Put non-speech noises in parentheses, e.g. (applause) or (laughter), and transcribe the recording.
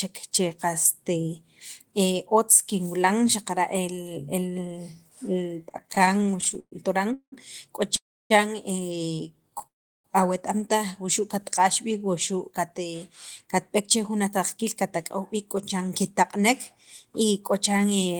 chek che qast otz kinwila (hesitation) xaqara' e li b'akan wuxu' li toran, k'o chiran awet am taj wuxu' katq'ax b'iik wuxu' kat katb'eek che jun ataqkiil, katak'aw b'iik k'o chiran ketaq'nek y k'o chan